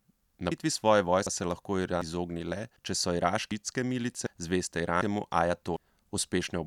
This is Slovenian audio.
Napotitvi svoje vojske pa se lahko Iran izogne le, če so iraške šiitske milice, zveste iranskemu ajatoli, uspešne v